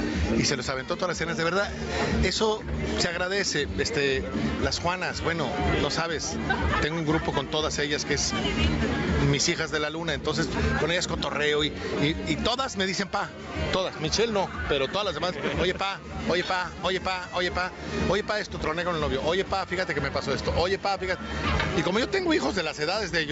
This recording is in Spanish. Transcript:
Y se los aventó todas las escenas. De verdad, eso se agradece. Este, las Juanas, bueno, no sabes, tengo un grupo con todas ellas que es mis hijas de la luna, entonces con ellas cotorreo y, y, todas me dicen pa, todas, Michelle no, pero todas las demás, oye pa, oye pa, oye pa, oye pa, oye pa esto, troné con el novio, oye pa, fíjate que me pasó esto, oye pa, fíjate. Y como yo tengo hijos de las edades de